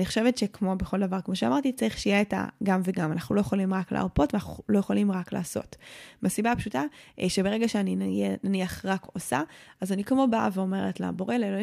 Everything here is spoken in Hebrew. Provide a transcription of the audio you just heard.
חושבת שכמו בכל דבר, כמו שאמרתי, צריך שיהיה את הגם וגם. אנחנו לא יכולים רק להרפות ואנחנו לא יכולים רק לעשות. מהסיבה הפשוטה, אה, שברגע שאני נניח רק עושה, אז אני כמו באה ואומרת לבורא, לאלוהים,